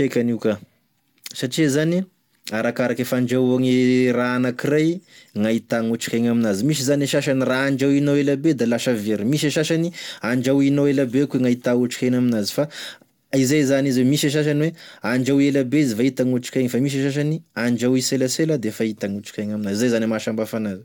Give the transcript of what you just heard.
fetrikany io ka satria zany arakarake fandrahoagne raha anakiray gn'ahitagny gn'otrikaigny aminazy misy e sasany raha andrahoinao elabe da lasa very, misy e sasany andrahoinao elabe koa gn'ahita gn'otrikaigny aminazy fa izay zany izy misy e sasany hoe andrahoigny elabe izy vao hita gn'otrikaigny fa misy e sasany andrahoy selasela da hita ng'otrikaigny zay zany e mahasambihafa anazy.